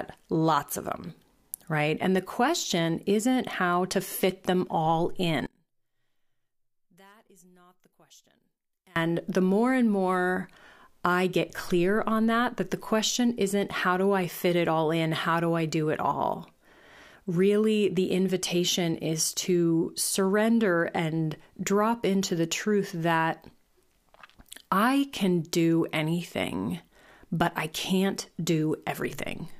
lots of them right and the question isn't how to fit them all in that is not the question and the more and more I get clear on that that the question isn't how do I fit it all in how do I do it all really the invitation is to surrender and drop into the truth that I can do anything, but I can't do everything.